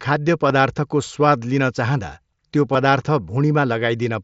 खाध्य पदार्थको स्वाद लिनँ चाहँदा त्यो पदार्थ भुँडीमा लगाईदिन